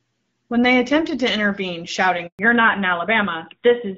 When they attempted to intervene, shouting, You're not in Alabama...this is